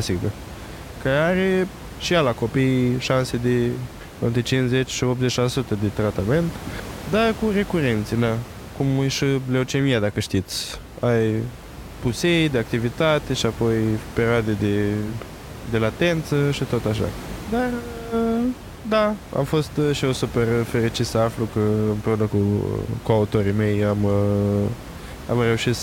clasică, care are și ea la copii șanse de între 50 și 80% de tratament, dar cu recurențe, na, cum e și leucemia, dacă știți. Ai pusei, de activitate și apoi perioade de, de latență și tot așa. Dar uh, da, am fost uh, și eu super fericit să aflu că împreună cu, cu autorii mei am, uh, am reușit